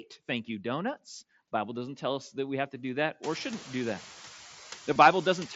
Thank you, donuts. Bible doesn't tell us that we have to do that or shouldn't do that. The Bible doesn't